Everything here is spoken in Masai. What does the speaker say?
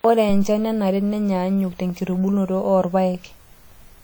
Ore enchan nenare nenyaanyuk tenkitubulunoto oorpaek.